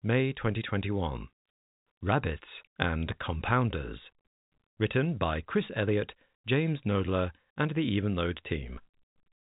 May 2021. Rabbits and Compounders. Written by Chris Elliott, James Knoedler, and the Evenlode team.